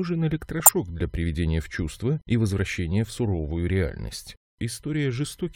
нужен электрошок для приведения в чувство и возвращения в суровую реальность. История – жестокий